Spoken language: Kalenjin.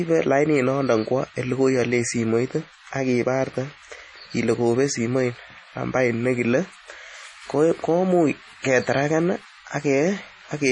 lainit nondon kwo ele koialen simoit ak ibarte ile kobet simoit nambait nekile komuch ketracken ak